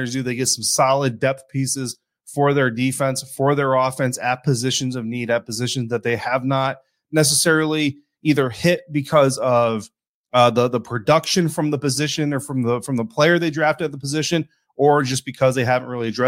do. They get some solid depth pieces for their defense, for their offense at positions of need, at positions that they have not necessarily either hit because of uh, the the production from the position or from the from the player they drafted at the position, or just because they haven't really addressed